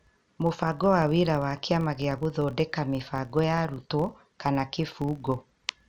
Mũbango wa Wĩra wa Kĩama gĩa gũthondeka mĩbango ya arutwo / Kĩbungo